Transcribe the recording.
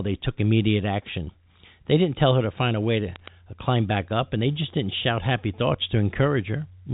they took immediate action. They didn't tell her to find a way to uh, climb back up, and they just didn't shout happy thoughts to encourage her.